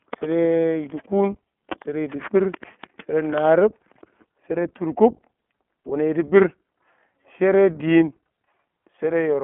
shɛrɛ yidi kuun shɪdo harib shɛrɛ tʊrkʊb wene yidi bur shɛrɛ dɪɪn shre yidi kuun